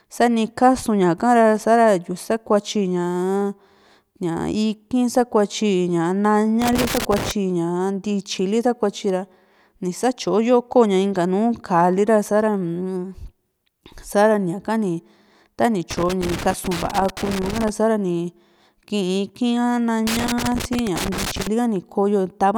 ta´ni kaasu ñaka ra sa´ra ayu sakuatyi ñaa ikì´n, sakuatyi naña li, ñaa ntityi li sakuatyi ra nisátyo yoko la inka nùù ka´li ra uun sa´ra ñaka ni tani tyo´ña ni kasuu va´a kuñuka´ra sa´ra ni kii ikì´n ha ñaña ka si ntityili ka ni koyo nitavanti